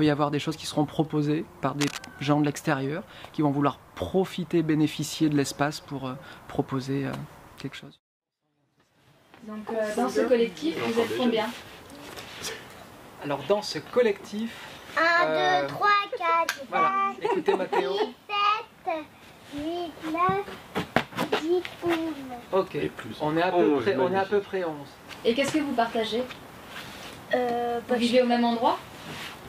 y avoir des choses qui seront proposées par des gens de l'extérieur qui vont vouloir profiter, bénéficier de l'espace pour proposer quelque chose. Donc dans ce collectif, vous êtes combien Alors dans ce collectif, 1, 2, 3, 4, 5, 6, 7, 8, 9, 10, 11. Ok, on, est à peu près, on est à peu près 11. Et qu'est-ce que vous partagez euh, Vous vivez au même endroit